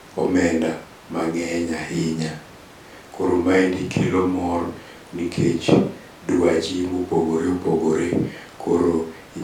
omenda mang'eny ahinya. Koro maendi kelomor nikech dwachi mopogore opogore koro